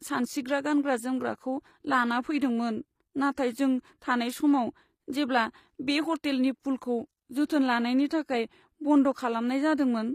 सानस्रिग्रा गानग्रा जोमग्राखौ लाना फैदोंमोन, नाथाय जों थानाय समाव जेब्ला बे ह'टेलनि पुलखौ जोथोन लानायनि थाखाय बन्द' खालामनाय जादोंमोन,